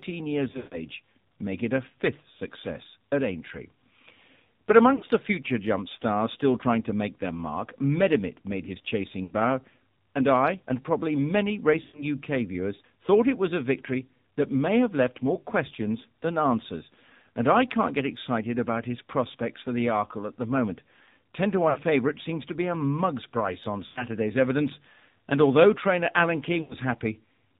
years of age, make it a fifth success at Aintree? But amongst the future jump stars still trying to make their mark, Medermit made his chasing bow, and I, and probably many Racing UK viewers, thought it was a victory that may have left more questions than answers. And I can't get excited about his prospects for the Arkle at the moment. 10 to 1 favourite seems to be a mug's price on Saturday's evidence, and although trainer Alan King was happy,